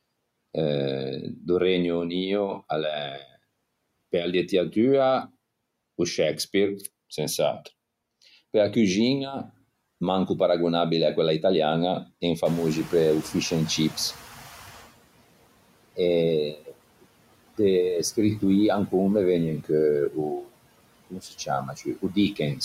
eh do Regno Unio a l'é pe-a lettiatua o Shakespeare sens'atro, pe-a cuxiña, manco paragonabile à quella italiaña en famoxi pe-o fish and chips e de scrittoî me vëgne in cheu ancon comm'o se ciammaciù? O Dickens